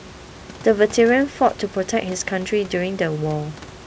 the veteran fought to protect his country during the war